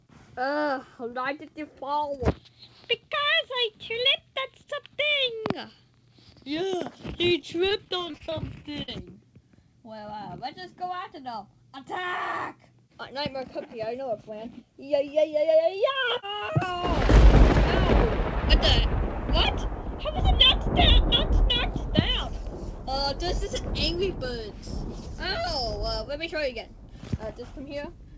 Ugh, why did you fall? Because I tripped on something! Yeah, he tripped on something! Well, uh, let's just go after them. Uh, attack! Uh, Nightmare Cookie, I know a plan. Yeah, yeah, yeah, yeah, yeah! Ow! What the? What? How was it knocked down? Knocked, down? Uh, this is Angry Birds. Oh, Uh, let me try again. Uh, just from here.